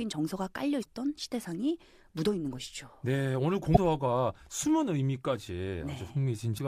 정서가 깔려 있었던 시대상이 묻어 있는 것이죠. 네, 오늘 공무도화가 숨은 의미까지 네. 아주 흥미진진한